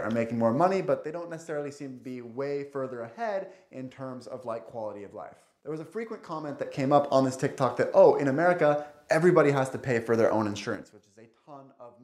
are making more money, but they don't necessarily seem to be way further ahead in terms of like quality of life? There was a frequent comment that came up on this TikTok that, oh, in America, everybody has to pay for their own insurance, which is a ton of